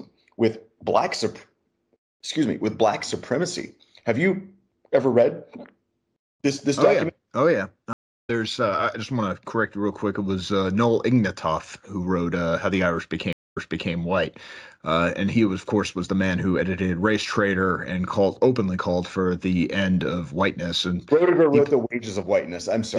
with black excuse me, with black supremacy. Have you ever read this this oh, document? Yeah. Oh yeah, there's. Uh, I just want to correct you real quick. It was uh, Noel Ignatiev who wrote uh, "How the Irish Became White," uh, and he, was, of course, was the man who edited "Race Traitor" and called openly called for the end of whiteness. And wrote "The Wages of Whiteness." I'm sorry.